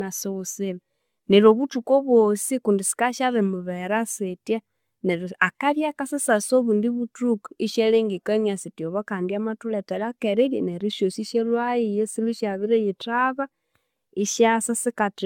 inasiwusira, neryo obuthuku obosi kundi sikabya isyabirimubeghera sithya neryo akabya akasasyasa obundi buthuku isyalhengekania sithi obo kandi amathulhethera ak'erirya neryo esyosi isyalhwayo eyasilhwe isyabiriyithaba, isyasa